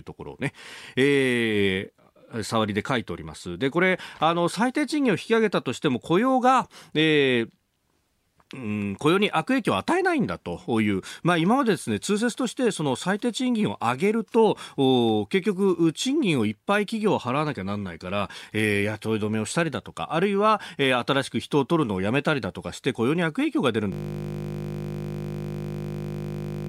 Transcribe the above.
とところをね、えー、触りで書いております。で、これ、あの、最低賃金を引き上げたとしても雇用が、えーうん、雇用に悪影響を与えないんだという、まあ、今までですね通説としてその最低賃金を上げると結局、賃金をいっぱい企業は払わなきゃなんないから、えー、雇い止めをしたりだとかあるいは、えー、新しく人を取るのをやめたりだとかして雇用に悪影響が出るん